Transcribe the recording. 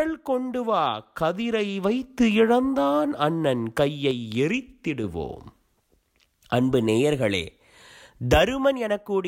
கொண்டு வா கதிரை வைத்து இழந்தான் அண்ணன் கையை எரித்திடுவோம் அன்பு நேயர்களே தருமன் எனக்கூடிய